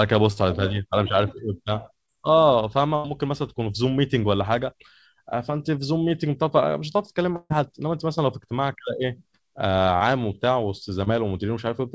كده بص على البتاع دي تعالى مش عارف ايه وبتاع اه فاهمه ممكن مثلا تكون في زوم ميتنج ولا حاجه آه، فانت في زوم ميتنج بتاع- مش هتعرف تتكلم مع اي حد انما انت مثلا لو في اجتماع كده ايه آه عام وبتاع وسط زمايل ومديرين ومش عارف ايه وبتاع